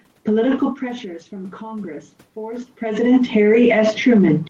Political pressures from Congress forced President Harry S. Truman